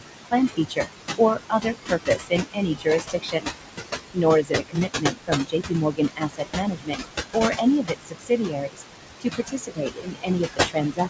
plan feature, or other purpose in any jurisdiction. Nor is it a commitment from JPMorgan Asset Management or any of its subsidiaries to participate in any of the transactions